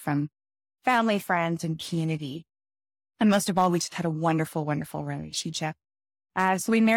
from family, friends, and community. And most of all, we just had a wonderful, wonderful relationship. Uh, so we married